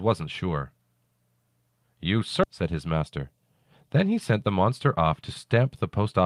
wasn't sure. You certainly said his master. Then he sent the monster off to stamp the post